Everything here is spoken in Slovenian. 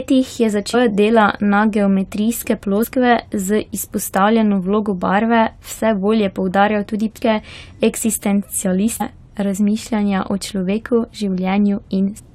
letih je začel svoja dela na geometrijske ploskve z izpostavljeno vlogo barve, vse bolj je poudarjal tudi psihološke, eksistencialistične razmišljanja o človeku, življenju in